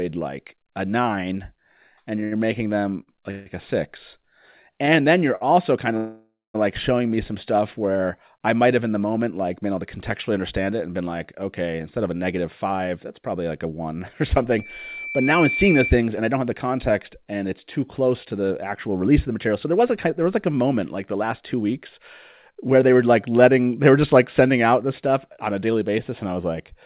like a nine and you're making them like a six. And then you're also kind of like showing me some stuff where I might have in the moment like been able to contextually understand it and been like, okay, instead of a negative five, that's probably like a one or something. But now I'm seeing those things and I don't have the context and it's too close to the actual release of the material. So there was a there was like a moment like the last two weeks where they were like letting they were just like sending out this stuff on a daily basis and I was like,